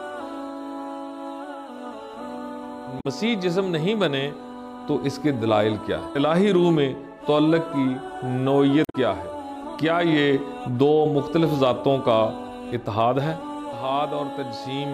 मसीह जिसम नहीं बने तो इसके दलाइल क्या है इलाही रूह में तोल्लक की नोयत क्या है क्या ये दो मुख्तलिफ ज़ातों का इतिहाद है इतिहाद और तजसीम